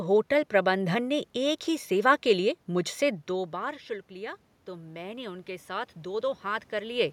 Hotel प्रबंधन ने एक ही सेवा के लिए मुझसे दो बार शुल्क लिया तो मैंने उनके साथ दो दो हाथ कर लिया।